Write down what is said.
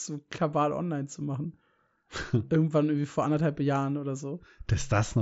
zu Kabal Online zu machen. irgendwann irgendwie vor anderthalb Jahren oder so. Dass das